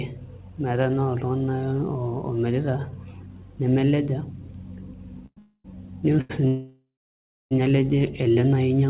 metaa tenaa oltung'ani naai omirita nemeleja nitu siinye eleje ele naai oinyiang'ua